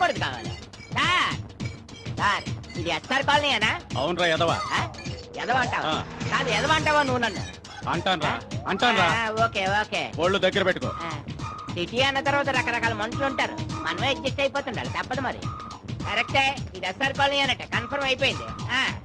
కావాలి sir sir ఇది SR కాలనీయేనా అవునరా ఎదవా ఆ? ఎదవంటావా ఆ. కాదు ఎదవంటావా నువ్వు నన్ను అంటాన్రా అంటాన్రా ఓకే ఓకే ఒళ్ళు దగ్గర పెట్టుకో సిటీ అన్న తర్వాత రకరకాల మనుషులు ఉంటారు మనమే అడ్జస్ట్ అయిపోతుండాలి తప్పదు మరి కరెక్టే ఇది ఎస్ఆర్ కాలనీ అన్నట్టు కన్ఫర్మ్ అయిపోయింది ఆ,